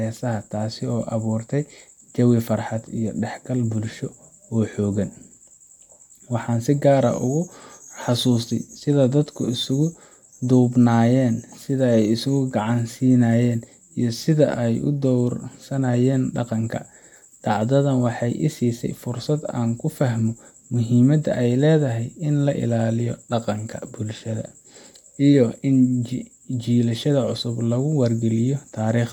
heesaha, taas oo abuurtay jawi farxad iyo is dhexgal bulsho oo xooggan. Waxaan si gaar ah ugu xasuustaa sida dadku isugu duubnaayeen, sida ay isku gacan siinayeen, iyo sida ay u dhowrsanayeen dhaqanka. Dhacdadan waxay i siisay fursad aan ku fahmo muhiimadda ay leedahay in la ilaaliyo dhaqanka iyo in jiilashada cusub lagu wargeliyo taariikhda.